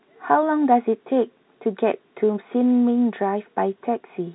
how long does it take to get to Sin Ming Drive by taxi